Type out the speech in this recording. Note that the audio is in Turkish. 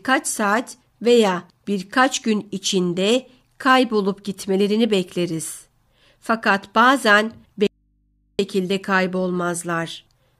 birkaç saat veya birkaç gün içinde kaybolup gitmelerini bekleriz. Fakat bazen şekilde kaybolmazlar.